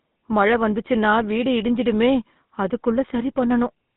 மழை வந்துச்சுன்னா வீடு இடிஞ்சிடுமே அதுக்குள்ள சரி பண்ணனும்.